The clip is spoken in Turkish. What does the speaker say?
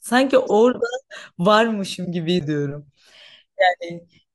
Sanki orada varmışım gibi hissediyorum. Yani